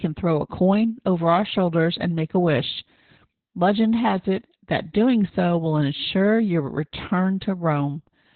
can throw a coin over our shoulders and make a wish. Legend has it that doing so will ensure your return to Rome.